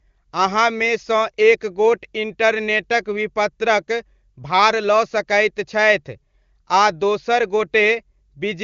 अहाँमे सँ एकगोट इण्टरनेटक विपत्रक भार लऽ सकैत छथि आ दोसर गोटे